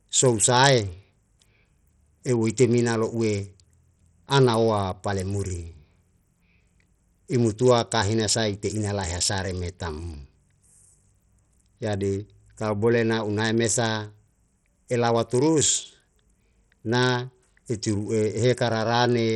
sou sae eu ite mina lo'ue ana oa palemuri i mutua kahina sai te'i na lae hasare tam jadi kalu bole na u nae mesa elawa turus na itu ru'e e heka rarane